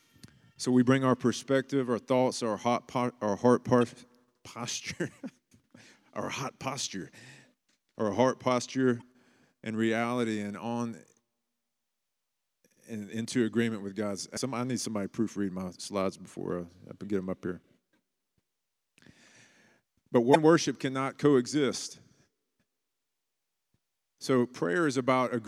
So we bring our perspective, our thoughts, our, hot our heart posture, our hot posture, our heart posture and reality and on and into agreement with God's. some I need somebody proofread my slides before I, I get them up here. But worry and worship cannot coexist. So prayer is about